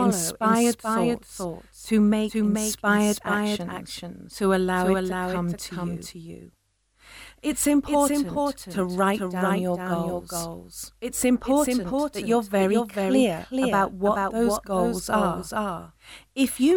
follow inspired thoughts to make inspired actions to allow it to come to you. It's important to write down your goals. It's important that you're very clear about what those goals are.